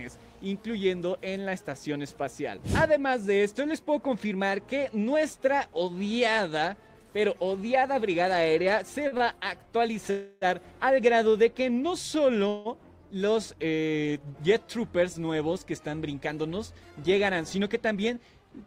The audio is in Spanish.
incluyendo en la estación espacial. Además de esto, les puedo confirmar que nuestra odiada pero odiada Brigada Aérea se va a actualizar al grado de que no solo los eh, Jet Troopers nuevos que están brincándonos llegarán, sino que también